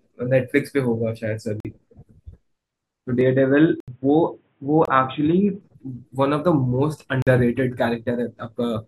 Netflix पे होगा शायद से अभी। तो डेयरडेविल वो वो actually one of the most underrated character है आपका